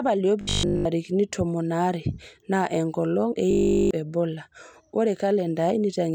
li opishana ntarikini tomon aare na enkolong einoto e bola ore kalenda aai